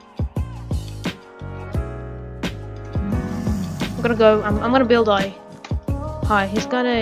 I'm gonna go, I'm, I'm gonna build I. Hi, he's got a...